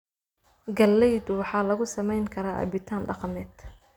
Galaydu waxaa lagu sameyn karaa cabitaan dhaqameed.